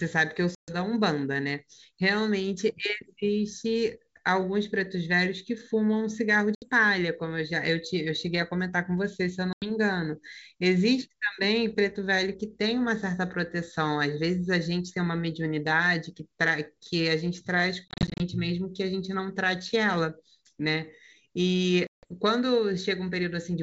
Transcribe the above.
sabe que eu sou da Umbanda, né? Realmente existe alguns pretos velhos que fumam um cigarro de palha, como eu já eu, te, eu cheguei a comentar com você, se eu não engano. Existe também preto velho que tem uma certa proteção. Às vezes a gente tem uma mediunidade que, tra, que a gente traz com a gente, mesmo que a gente não trate ela, né? E quando chega um período assim de